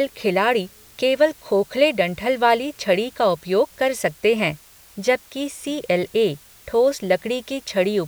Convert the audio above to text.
L खिलाड़ी केवल खोखले डंठल वाली छड़ी का उपयोग कर सकते हैं, जबकि सी एल ए ठोस लकड़ी की छड़ी